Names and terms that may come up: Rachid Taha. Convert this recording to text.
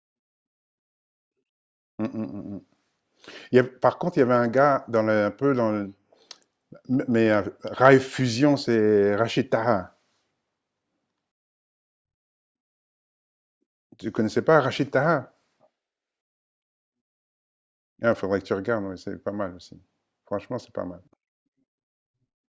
Mm, mm, mm, mm. Il y avait- par contre, il y avait un gars dans le, un peu dans le, mais euh, rail fusion, c'est Rachid Taha. Tu connaissais pas Rachid Taha? Il faudrait que tu regardes, ouais, c'est pas mal aussi. Franchement, c'est pas mal.